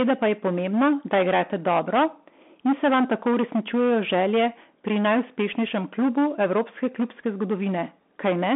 pa je pomembno, da igrate dobro in se vam tako uresničujejo želje pri najuspešnejšem klubu evropske klubske zgodovine, kajne?